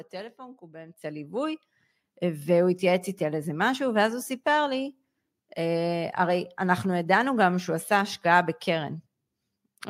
בטלפון, כי הוא באמצע ליווי, והוא התייעץ איתי על איזה משהו, ואז הוא סיפר לי, אה, הרי אנחנו ידענו גם שהוא עשה השקעה בקרן. הוא